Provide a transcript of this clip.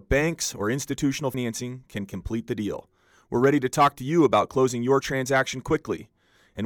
banks or institutional financing can complete the deal. We're ready to talk to you about closing your transaction quickly, and